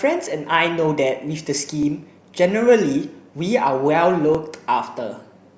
friends and I know that with the scheme generally we are well looked after